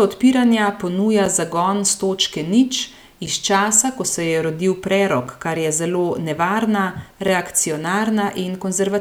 odpiranja ponuja zagon s točke nič, iz časa, ko se je rodil prerok, kar je zelo nevarna, reakcionarna in konservativna